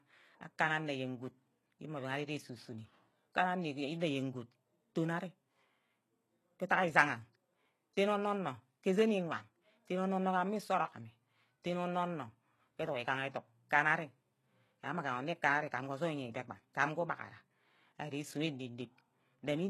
akana anor eyen good yene mme oven ari ere ke esusuno, kana onor eyen good ton ari ke adack isagha, ton onor-nor ke esen ima ton onor-nor ke ama iso-orock amme ton onor-por ke edug igaha educk kana ari yene awo mma gaha ono ikana ke osoil ayim mbiakpan kam ke ubaghara ari ere isuno ineb-neb, deme